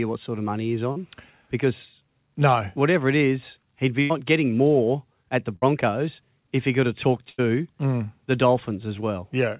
what sort of money he's on? Because no, whatever it is, he'd be on getting more at the Broncos if he got to talk to mm. the Dolphins as well, yeah,